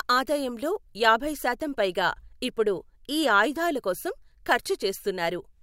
ఆదాయంలో యాభై శాతం పైగా ఇప్పుడు ఈ ఆయుధాల కోసం ఖర్చు చేస్తున్నారు.